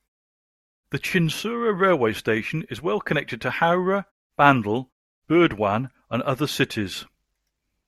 The Chinsurah railway station is well connected to Howrah, Bandel, Burdwan, and other cities.